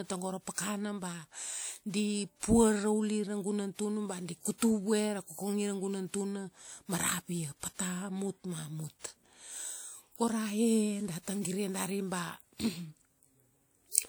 tago ra pakana ba, di, puar rauli ra gunan tuna ba di kutuvue ra kokongi ra gunan tuna mara via. Pata a mut ma mut. Gora e, data gire dari ba,